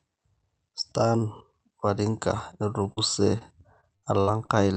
Stan Wawrinka etukuse alang Kyle